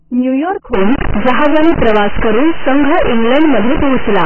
न्यूयॉर्कहून जहाजाने प्रवास करून संघ इंग्लंडमध्ये पोहोचला.